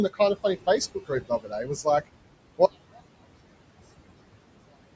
the kind of funny Facebook group the other day was like, "Well,